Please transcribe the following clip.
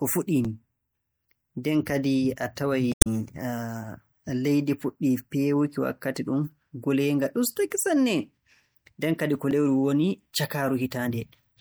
Ko fuɗii ni, nden kadi a taway leydi fuɗɗii peewki wakkati ɗum, nguleenga ɗustake sanne. Nden kadi ko lewru woni cakaaru hitaande,